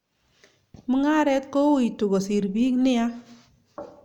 Mugharet kowoitu kosir pik nia.